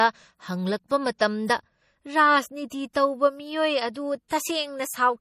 ꯍꯪꯂꯛꯄ ꯃꯇꯝꯗ ꯔꯥꯖꯅꯤꯇꯤ ꯇꯧꯕ ꯃꯤꯑꯣꯏ ꯑꯗꯨ ꯇꯁꯦꯡꯅ ꯁꯥꯎꯈꯤ